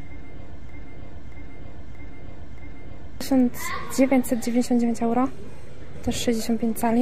1999 euro. Też 65 cali.